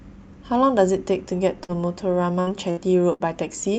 How Long Does IT Take to get to Muthuraman Chetty Road By Taxi